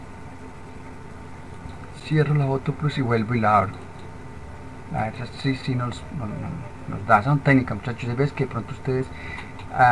Cierro la Auto Plus y vuelvo y la abro. A ver, sí, sí nos, da. Son técnicas, muchachos. ves que pronto ustedes